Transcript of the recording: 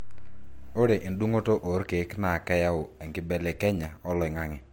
ore endung'oto olkeek naa keyau enkibelekenya oloing'ang'e